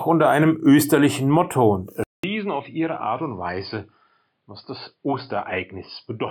unter einem österlichen Motto und erschließen auf ihre Art und Weise, was das Ostereignis